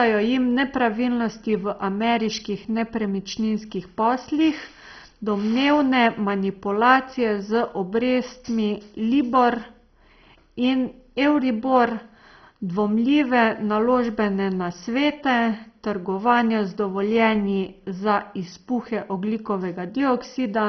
jim nepravilnosti v ameriških nepremičninskih poslih, domnevne manipulacije z obrestmi libor in evribor, dvomljive naložbene nasvete, trgovanja z dovoljenji za izpuhe ogljikovega dioksida